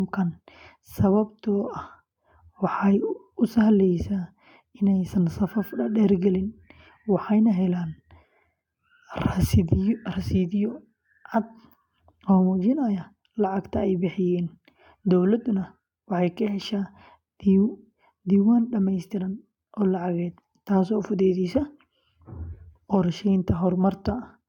sababtoo ah waxay u sahlaysaa inaysan safaf dhaadheer galin, waxayna helaan rasiidhyo cad oo muujinaya lacagta ay bixiyeen. Dowladduna waxay ka heshaa diiwaan dhammaystiran oo lacageed, taasoo fududeysa qorsheynta